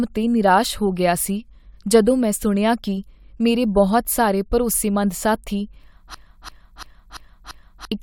'ਤੇ ਨਿਰਾਸ਼ ਹੋ ਗਿਆ ਸੀ ਜਦੋਂ ਮੈਂ ਸੁਣਿਆ ਕੀ ਮੇਰੇ ਬਹੁਤ ਸਾਰੇ ਭਰੋਸੇਮੰਦ ਸਾਥੀ